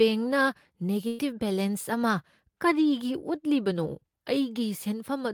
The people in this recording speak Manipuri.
ꯕꯦꯡꯛꯅ ꯅꯦꯒꯦꯇꯤꯕ ꯕꯦꯂꯦꯟꯁ ꯑꯃ ꯀꯔꯤꯒꯤ ꯎꯠꯂꯤꯕꯅꯣ? ꯑꯩꯒꯤ ꯁꯦꯟꯐꯝ